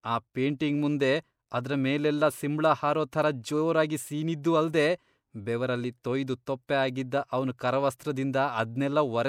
ಆ ಪೇಂಟಿಂಗ್ ಮುಂದೆ ಅದ್ರ ಮೇಲೆಲ್ಲ ಸಿಂಬ್ಳ ಹಾರೋ ಥರ ಜೋರಾಗಿ ಸೀನಿದ್ದೂ ಅಲ್ದೇ ಬೆವರಲ್ಲಿ ತೊಯ್ದು ತೊಪ್ಪೆ ಆಗಿದ್ದ ಅವ್ನ್ ಕರವಸ್ತ್ರದಿಂದ ಅದ್ನೆಲ್ಲ